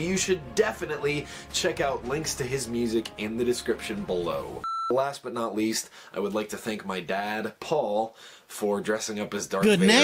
You should definitely check out links to his music in the description below. Last but not least, I would like to thank my dad, Paul, for dressing up as Darth Good Vader